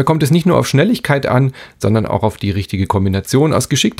kommt es nicht nur auf Schnelligkeit an, sondern auch auf die richtige Kombination aus geschickter